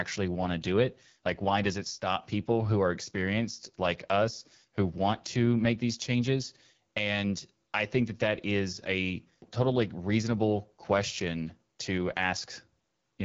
actually want to do it? Like, why does it stop people who are experienced like us who want to make these changes? And I think that that is a totally reasonable question to ask, you